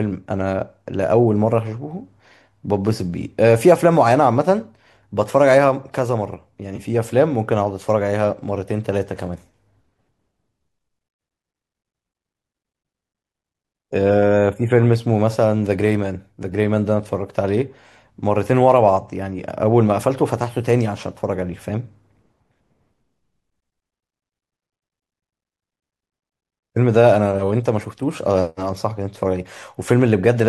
فيلم انا لاول مره هشوفه بتبسط بيه آه، في افلام معينه عامه بتفرج عليها كذا مره يعني في افلام ممكن اقعد اتفرج عليها مرتين ثلاثه كمان آه، في فيلم اسمه مثلا ذا جراي مان ذا جراي مان ده انا اتفرجت عليه مرتين ورا بعض يعني اول ما قفلته فتحته تاني عشان اتفرج عليه فاهم الفيلم ده انا لو انت ما شفتوش آه، انا انصحك ان انت تتفرج عليه والفيلم اللي بجد